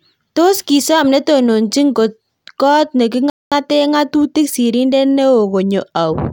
Tos kisom netononchini kot nekingate ngatutik sirndet neo konyo au?